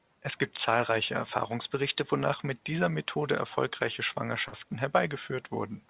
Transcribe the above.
Es gibt zahlreiche Erfahrungsberichte, wonach mit dieser Methode erfolgreich Schwangerschaften herbeigeführt wurden.